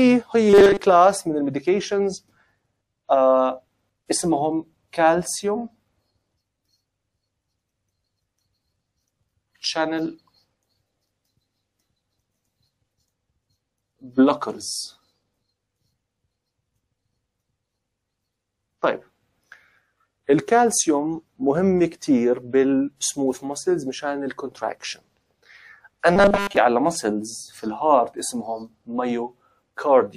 هي كلاس من الميديكيشنز آه اسمهم كالسيوم شانل بلوكرز طيب الكالسيوم مهم كتير بالسموث موسلز مشان الكونتراكشن انا بحكي على مسلز في الهارت اسمهم مايوكارديوم